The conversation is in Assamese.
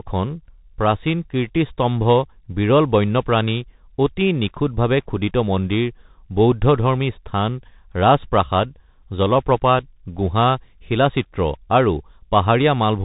ৰাজ্যখন প্ৰাচীন কীৰ্তিস্তম্ভ, বিৰল বন্যপ্ৰাণী, অতি নিখুঁতভাৱে খোদিত মন্দিৰ, বৌদ্ধধৰ্মী স্থান, ৰাজপ্ৰাসাদ, জলপ্ৰপাত, গুহা, শিলাচিত্ৰ, আৰু পাহাৰীয়া